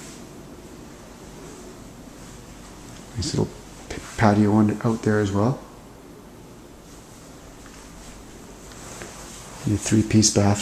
Nice little patio out there as well. Your three piece bathroom.